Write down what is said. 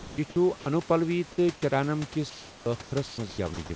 یہِ چھُ انوپلوی تہٕ چَرانم کِس ٲخرس منٛز گٮ۪ونہٕ